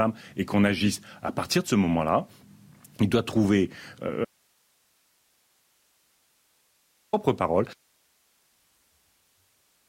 femmes et qu'on agisse. À partir de ce moment-là, il doit trouver, euh, propre parole,